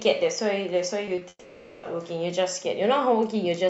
cat that's why that's why you think hardworking you're just scared you're not hardworking you're